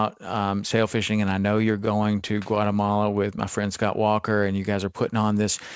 um, sailfishing, and I know you're going to Guatemala with my friend Scott Walker, and you guys are putting on this